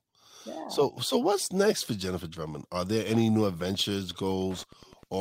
Yeah. So so what's next for Jennifer Drummond? Are there any new adventures, goals, or